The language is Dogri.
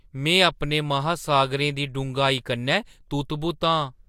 में अपने महासागरें दी डुंग्हाई कन्नै तुत्त-बुत्त आं!